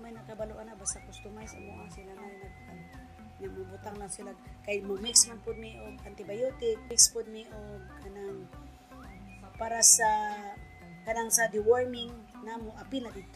may nakabalo na basta customize amo sila na nag ano, nagmubutang na sila kay mo mix man pud ni og antibiotic mix pud ni og kanang para sa kanang sa deworming na mo apil na dito